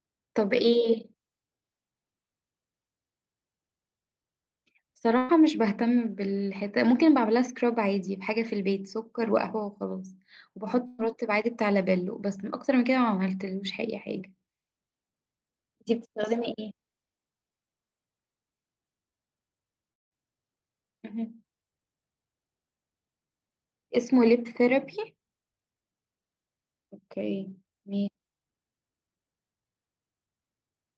طب ايه صراحة مش بهتم بالحتة ممكن بعملها سكراب عادي بحاجة في البيت سكر وقهوة وخلاص وبحط مرطب عادي بتاع لابيلو بس من أكتر من كده ما عملتلوش أي حاجة انتي بتستخدمي ايه؟ مهم. اسمه ليب ثيرابي اوكي مين